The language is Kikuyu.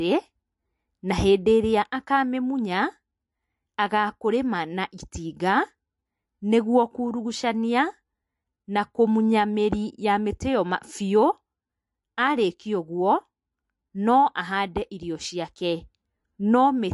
na hĩndĩ ĩrĩa akamĩmunya agakũrĩma na itinga, nĩguo kũrũgucania na kũmunya mĩri ya mĩtĩ ĩyo biũ, arĩkia ũguo no ahande irio ciake, no